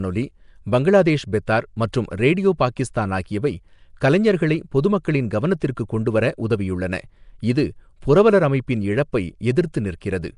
வானொலி, பங்களாதேஷ் பெத்தார் மற்றும் ரேடியோ பாக்கிஸ்தான் ஆகியவை கலைஞர்களை பொதுமக்களின் கவனத்திற்கு கொண்டு வர உதவியுள்ளன, இது புரவலர் அமைப்பின் இழப்பை எதிர்த்து நிற்கிறது.